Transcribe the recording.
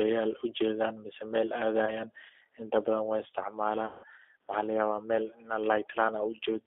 laga yaaba meel nal